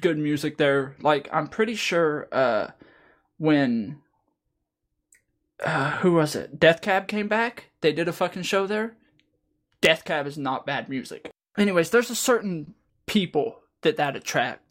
good music there. Like I'm pretty sure uh, when uh, who was it? Death Cab came back. They did a fucking show there. Death Cab is not bad music. Anyways, there's a certain people that that attracts,